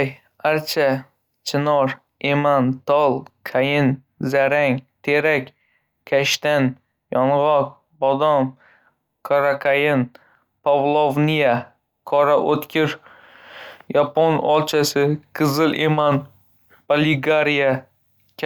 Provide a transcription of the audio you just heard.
archa, chinor, eman, tol, qayin, zarang, terak, kashtan, yong‘oq, bodom, qoraqayin, pavlovniya, qora o‘rik, yapon olchasi, qizil eman, paligariya,